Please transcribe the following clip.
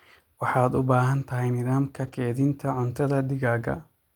Waxaad u baahan tahay nidaamka kaydinta cuntada digaaga.